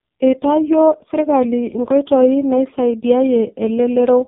Etayuo sirkali inkoitoi naisaidiayie elelero